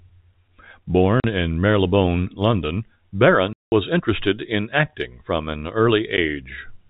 Born in Marylebone, London, Barron was interested in acting from an early age.